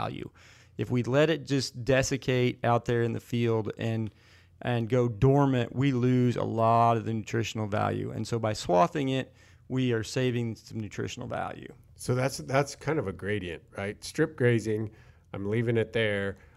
value. If we let it just desiccate out there in the field and and go dormant, we lose a lot of the nutritional value. And so by swathing it, we are saving some nutritional value. So that's that's kind of a gradient, right? Strip grazing, I'm leaving it there.